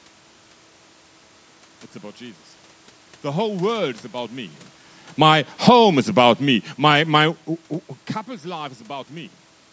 it's about Jesus. The whole world is about me. My home is about me. My, my couple's life is about me.